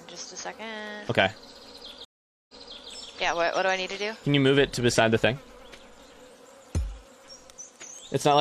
just a second. Okay. Yeah, what, what do I need to do? Can you move it to beside the thing? It's not